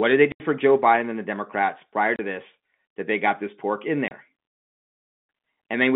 did they do for Joe Biden and the Democrats prior to this that they got this pork in there? And then